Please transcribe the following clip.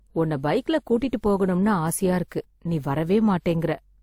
உன்னை பைக்ல கூட்டிட்டு போகணும்னு ஆசையா இருக்கு, நீ வரவேமாட்டேங்கற...